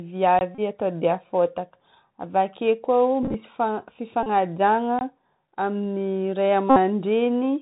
viavy ie tode afotaka. Avake koa ao misy fifanajagna amin'ny ray aman-dreny